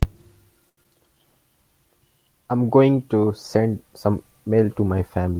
I am going to send some mail to my family.